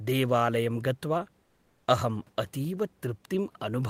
देवालयं गत्वा अहम् अतीव तृप्तिम्